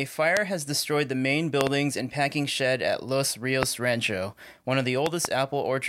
a fire has destroyed the main buildings and packing shed at Los Rios Rancho, one of the oldest apple orchards